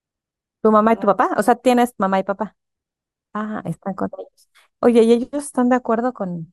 ¿Tu mamá y tu papá? O sea, ¿tienes mamá y papá? Ah, están con ellos. Oye, ¿y ellos están de acuerdo con,